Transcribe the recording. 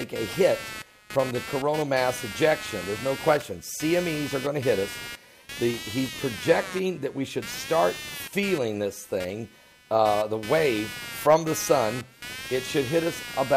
a hit from the corona mass ejection. There's no question. CMEs are going to hit us. The, he's projecting that we should start feeling this thing, uh, the wave from the sun. It should hit us